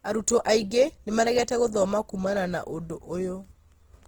arutwo aingĩ nĩmaregete gũthoma kumana na ũndũ ũyũ.